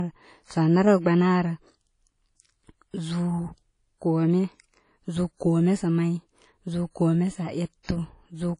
anaraw gbanarə, zūū koome zūū koome sa may, zūū koome sa etu,